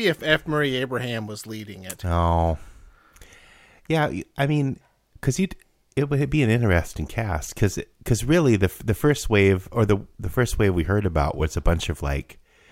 if F. Murray Abraham was leading it. Oh. Yeah, I mean, because you it would be an interesting cast because because really the the first wave or the the first wave we heard about was a bunch of like